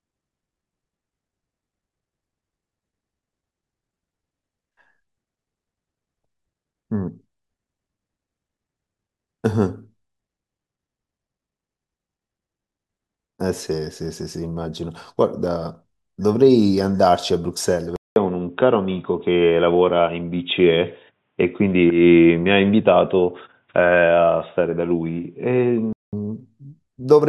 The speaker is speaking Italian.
Mm. Eh sì, sì, sì, sì, immagino. Guarda, dovrei andarci a Bruxelles perché ho un, un caro amico che lavora in BCE e e quindi mi ha invitato eh, a stare da lui. E, mh, dovrei